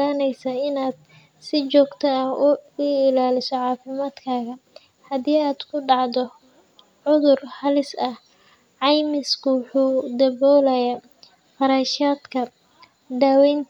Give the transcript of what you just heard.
oggolaaneysa in aad si joogto ah u ilaaliso caafimaadkaaga. Haddii aad ku dhacdo cudur halis ah, caymisku wuxuu daboolayaa qarashaadka daaweynta,